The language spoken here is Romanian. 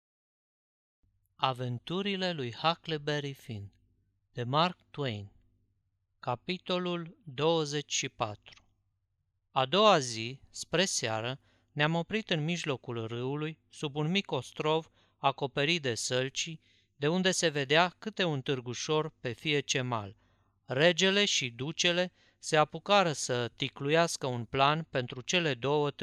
Aventurile lui Huckleberry Finn de Mark Twain Capitolul 24 A doua zi, spre seară, ne-am oprit în mijlocul râului, sub un mic ostrov acoperit de sălcii, de unde se vedea câte un târgușor pe ce mal. Regele și ducele se apucară să ticluiască un plan pentru cele două